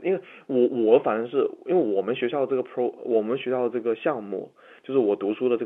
因为我我反正是因为我们学校这个 pro，我们学校这个项目就是我读书的这